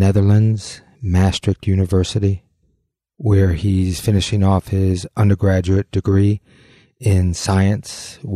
Netherlands, Maastricht University where he's finishing off his undergraduate degree in science